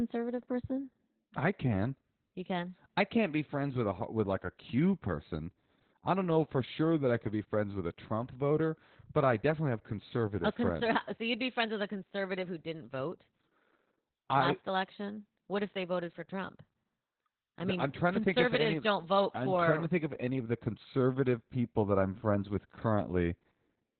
conservative person? I can. You can. I can't be friends with a with like a Q person. I don't know for sure that I could be friends with a Trump voter, but I definitely have conservative a conser- friends. So you'd be friends with a conservative who didn't vote I, last election. What if they voted for Trump? I mean, I'm trying to think conservatives any, don't vote I'm for. I'm trying to think of any of the conservative people that I'm friends with currently